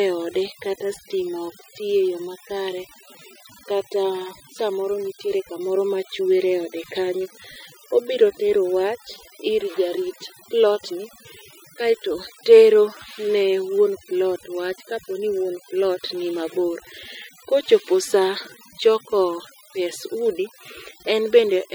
e ode, kata stima ok ti e yo makare, kata samoro nitiere kamoro machuere ode kanyo. Obiro tero wach ir jarit plot ni, kaeto tero ne wuon plot wach, kapo ni wuon plot ni mabor. Kochopo sa choko pes udi, en bende